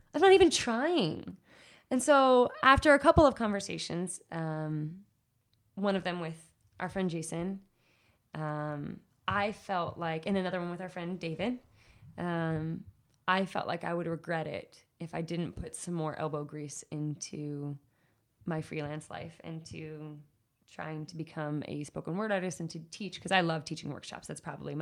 I'm not even trying. And so after a couple of conversations, um, one of them with our friend Jason, um, I felt like, and another one with our friend David, um, I felt like I would regret it if I didn't put some more elbow grease into my freelance life and to trying to become a spoken word artist and to teach because I love teaching workshops. That's probably